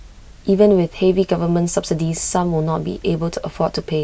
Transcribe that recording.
even with heavy government subsidies some will not be able to afford to pay